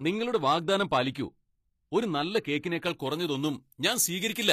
നിങ്ങളുടെ വാഗ്ദാനം പാലിക്കൂ . ഒരു നല്ല കേക്കിനേക്കാൾ കുറഞ്ഞതൊന്നും ഞാൻ സ്വീകരിക്കില്ല.